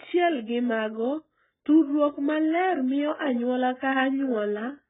Kaachiel gi mago, tudruok maler miyo anyuola ka anyuola